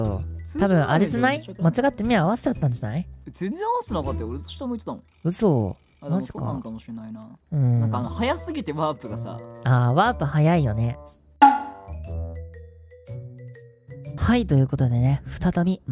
よ。多分あれじゃない間違って目合わせちゃったんじゃない全然合わせなかったよ。俺下向いてたもん。嘘。マジか。なんかもしれないな。うん。なんかあの早すぎてワープがさ。ああ、ワープ早いよね。はい、ということでね、再び